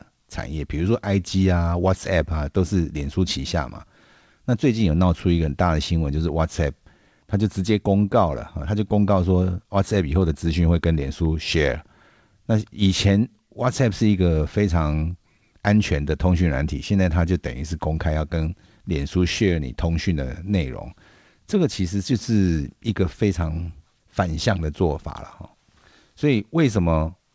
产业，比如说 i g 啊，WhatsApp 啊，都是脸书旗下嘛。那最近有闹出一个很大的新闻，就是 WhatsApp，他就直接公告了，他就公告说，WhatsApp 以后的资讯会跟脸书 share。那以前 WhatsApp 是一个非常安全的通讯软体，现在它就等于是公开要跟脸书 share 你通讯的内容，这个其实就是一个非常反向的做法了哈。所以为什么